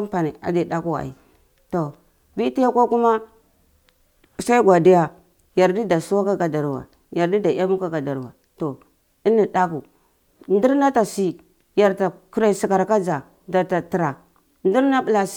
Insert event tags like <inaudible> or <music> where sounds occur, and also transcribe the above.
mpa ni adi daku wa ai tho vi ti ya kwa kuma sai godiya yar di da suwa aka ndeh wai yar diya ka <unintelligible> ka ka dar weh nar na ata si yar ta kurei sukar aka dar dar ta tara ndar na are bala